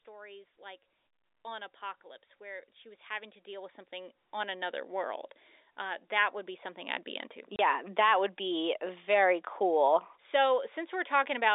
stories like on Apokolips where she was having to deal with something on another world uh, that would be something I'd be into. Yeah, that would be very cool. So, since we're talking about